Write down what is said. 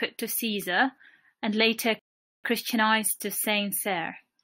to Caesar" and later Christianized to "Saint-Cere".